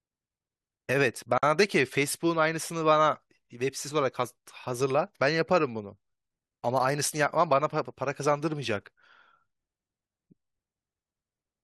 Evet bana de ki Facebook'un aynısını bana web sitesi olarak haz- hazırla. Ben yaparım bunu. Ama aynısını yapmam bana pa- para kazandırmayacak.